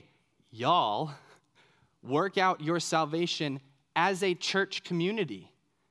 y'all work out your salvation as a church community.